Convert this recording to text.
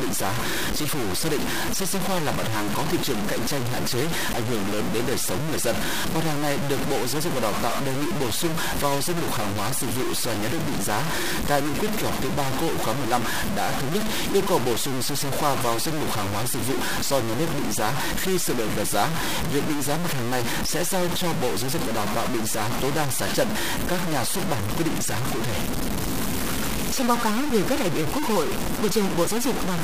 định giá. Chính phủ xác định sách giáo khoa là mặt hàng có thị trường cạnh tranh hạn chế, ảnh hưởng lớn đến đời sống người dân. Mặt hàng này được Bộ Giáo dục và Đào tạo đề nghị bổ sung vào danh mục hàng hóa dịch vụ do nhà nước định giá. Tại nghị quyết kỳ họp thứ ba Quốc hội khóa 15 đã thống nhất yêu cầu bổ sung sách giáo khoa vào danh mục hàng hóa dịch vụ do nhà nước định giá khi sửa đổi luật giá. Việc định giá mặt hàng này sẽ giao cho Bộ Giáo dục và Đào tạo định giá tối đa giá trần cần, các nhà xuất bản quyết định giá cụ thể. Trong báo cáo gửi các đại biểu Quốc hội, Bộ trưởng Bộ Giáo dục Đào